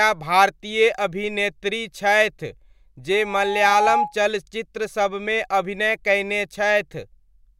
टा भारतीय अभिनेत्री छथि जे मलयालम चलचित्रसबमे अभिनय कयने छथि।